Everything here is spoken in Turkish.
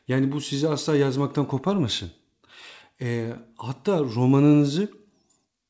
Yani bu sizi asla yazmaktan koparmasın. E, hatta romanınızı